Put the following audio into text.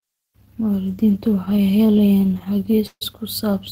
Waalidiintu waxay helayaan hagis ku saabsan